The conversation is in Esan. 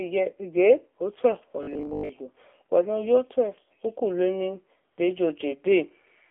otue oluwel yo wel gha yotue uki luemi bhe bo jie bee